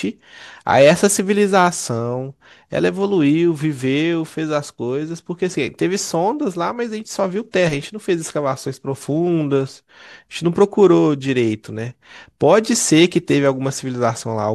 aí essa civilização, ela evoluiu, viveu, fez as coisas, porque assim, teve sondas lá, mas a gente só viu terra, a gente não fez escavações profundas, a gente não procurou direito, né? Pode ser que teve alguma civilização lá